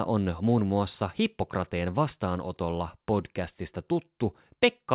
on muun muassa Hippokrateen vastaanotolla podcastista tuttu Pekka